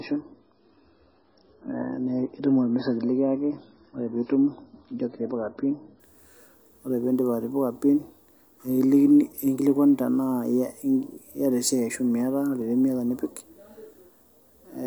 Neitutum olmesej lekiaki, ore pee itum nekijoki tipika pin nekinkilikwani tanaa iata esiai ashu Miata , tenimiata nipik.